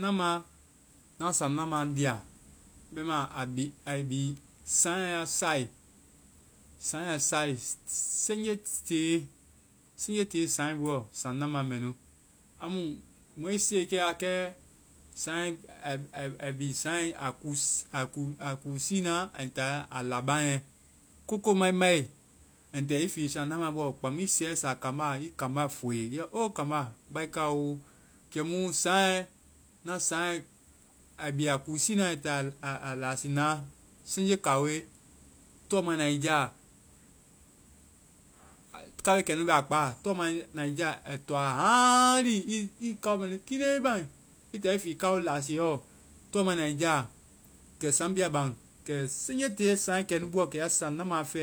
namãa. Na saŋ namaa lia. Bɛma a bi-ai bi saŋɛ a saae, saŋ saae, siŋje tee, siŋje tee saŋɛ buɔ, saŋ nama mɛ nu. Amu mɔ i siiekɛ wa kɛ-saŋɛ, ai bi saŋɛ a kúu-a kúu sii na, saŋɛ a laabaŋɛ, ko ko ma i mae, ai ta i fi saŋ nama buɔ, kpaŋmu i sɛ sa kambá la. I kambá fue. I yɔ o, kambá! Baika o. Kɛmu ŋ kuŋ saŋɛ-na saŋɛ, ai bi a kúu sii na ai ta a lasii na, siŋje kaoe, tɔ ma na ŋ jáa. Kaoe kɛmu bɛ a kpaa, tɔ ma na ŋ jaa ai toaɔ haaŋlii kao mɛ kiinɛii baŋ. I taa i ke kao lasiiɛɔ tɔ ma na i ja. Kɛ saŋ bi a baŋ. Kɛ senje tee saŋ mɛ nu buɔ kɛ ya saŋ nama fɛ.